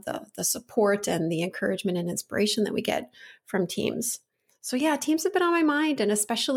the the support and the encouragement and inspiration that we get from teams so yeah teams have been on my mind and especially